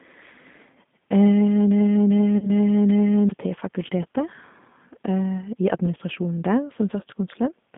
SVT-fakultetet, i administrasjonen der, som førstekonsulent.